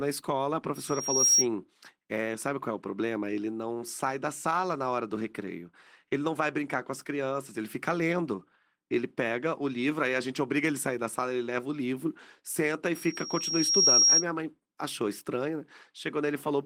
na escola, a professora falou assim: é, sabe qual é o problema? Ele não sai da sala na hora do recreio. Ele não vai brincar com as crianças, ele fica lendo. Ele pega o livro, aí a gente obriga ele a sair da sala, ele leva o livro, senta e fica, continua estudando. Aí minha mãe achou estranho, né? Chegou nele e falou: